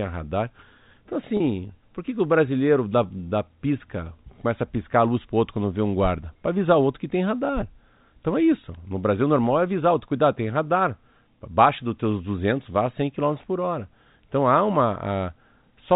radar. Então, assim, por que, que o brasileiro da, da pisca começa a piscar a luz pro outro quando vê um guarda? Para avisar o outro que tem radar. Então é isso. No Brasil normal é avisar o outro, cuidado, tem radar. Abaixo dos teus 200, vá a 100 km por hora. Então há uma. A... Só